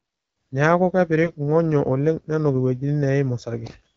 neeku kepirik ing'onyo oleng nenuk iwuejitin neim osarge